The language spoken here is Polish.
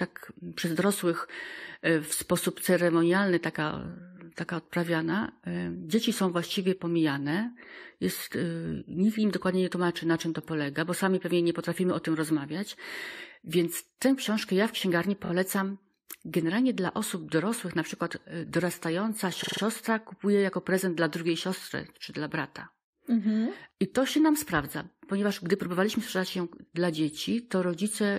tak przez dorosłych w sposób ceremonialny, taka taka odprawiana, y, dzieci są właściwie pomijane, jest, y, nikt im dokładnie nie tłumaczy, na czym to polega, bo sami pewnie nie potrafimy o tym rozmawiać. Więc tę książkę ja w księgarni polecam generalnie dla osób dorosłych, na przykład y, dorastająca siostra kupuje jako prezent dla drugiej siostry czy dla brata. Mhm. I to się nam sprawdza, ponieważ gdy próbowaliśmy sprzedać ją dla dzieci, to rodzice,